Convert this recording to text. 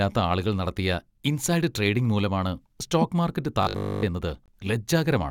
ഇല്ലാത്ത ആളുകൾ നടത്തിയ ഇൻസൈഡ് ട്രേഡിംഗ് മൂലമാണ് സ്റ്റോക്ക് മാർക്കറ്റ് തകർന്നത് എന്നത് ലജ്ജാകരമാണ്.